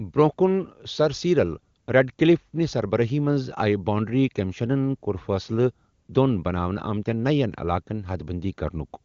برۅنٛہہ کُن ، sir Cyril Radcliffe نہِ سربرٲہی منٛز آیہِ باؤنڈری کمیشنن کوٚر فٲصلہٕ دۅن بناونہٕ آمتٮ۪ن نَین علاقن حد بندی کرنُک۔